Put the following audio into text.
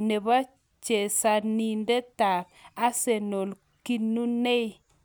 nebo chesanindetab Arsenal kinunei.